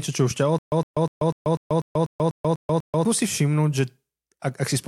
čo už ťa skúsi všimnúť, že ak, ak si